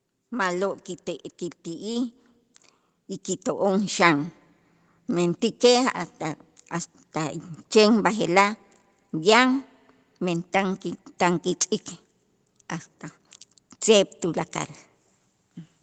ma'lo' kite kiti'ij y kito'on xan, mentäkej hasta hasta chen b'aje'laj yan men tan kit'an kitz'ik seeb' tulakal.